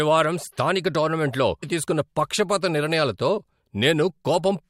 వారం స్థానిక టోర్నమెంట్లో తీసుకున్న పక్షపాత నిర్ణయాలతో నేను కోపం